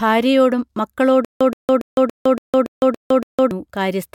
ഭാര്യയോടും മക്കളോടുമൊപ്പം കാര്യസ്ഥൻ